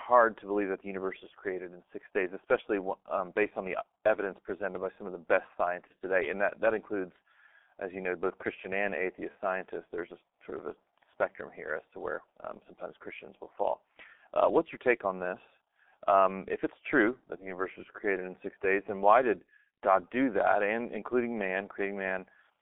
hard to believe that the universe was created in six days, especially um, based on the uh, evidence presented by some of the best scientists today. And that, that includes, as you know, both Christian and atheist scientists. There's just sort of a spectrum here as to where um, sometimes Christians will fall. Uh, what's your take on this? Um, if it's true that universe was created in six days, then why did God do that, and including man, creating man